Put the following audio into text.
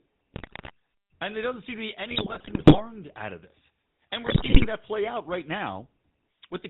And there doesn't seem to be any lessons learned out of this. And we're seeing that play out right now with the